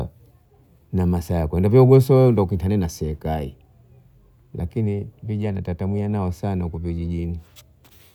na masaa yako ndivyougosoa ndiukutane na seikai lakini vijana tatamua nao sana huku vijijini